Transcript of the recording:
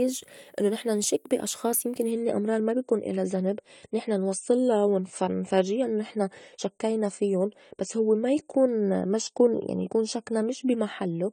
إنّو نحن نشك بي أشخاص يمكن هنّي أمرار ما بكون إلا زنب نحن نوصلّا ونف- ونفرجيا إنّو نحن شكّينا فيُن بس هوّ ما يكون مش كون يعني يكون شكنا مش بي محلّو